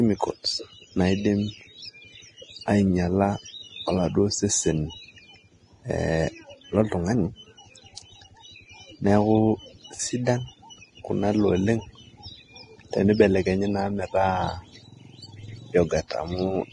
chemicals naidim ainyala aladuo sesen eh loltung'ani, neeku asidan kunale oleng',tenibelekenyi naa metaa yoghurt amu